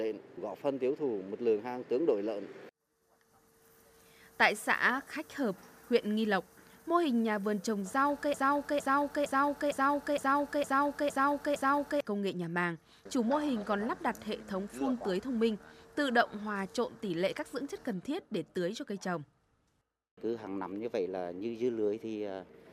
đến góp phân tiêu thụ một lượng hàng tương đối lớn. Tại xã Khách Hợp, huyện Nghi Lộc, mô hình nhà vườn trồng rau cây công nghệ nhà màng, chủ mô hình còn lắp đặt hệ thống phun tưới thông minh, tự động hòa trộn tỷ lệ các dưỡng chất cần thiết để tưới cho cây trồng. Cứ hàng năm như vậy là như dưa lưới thì à,